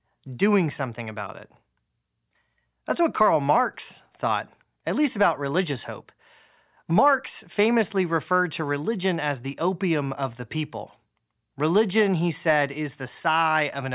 doing something about it. That's what Karl Marx thought, at least about religious hope. Marx famously referred to religion as the opium of the people. Religion, he said, is the sigh of an